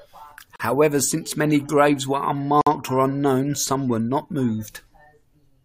However, since many graves were unmarked or unknown some were not moved.